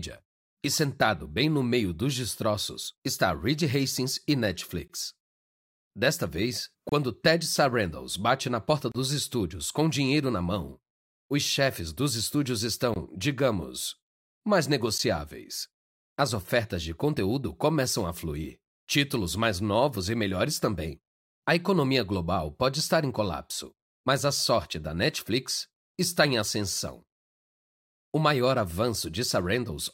mídia. E sentado bem no meio dos destroços está Reed Hastings e Netflix. Desta vez, quando Ted Sarandos bate na porta dos estúdios com dinheiro na mão, os chefes dos estúdios estão, digamos, mais negociáveis. As ofertas de conteúdo começam a fluir, títulos mais novos e melhores também. A economia global pode estar em colapso, mas a sorte da Netflix está em ascensão. O maior avanço de Sarandos